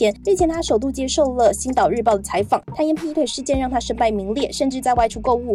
前，日前他首度接受了《星岛日报》的采访，坦言劈腿事件让他身败名裂，甚至在外出购物